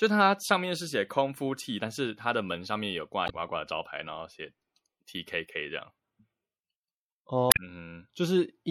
就他上面是写功夫 tea，但是他的门上面有挂呱呱的招牌，然后写 T K K 这样。哦，嗯，就是一